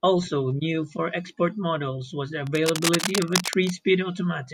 Also new for export models was the availability of a three-speed automatic.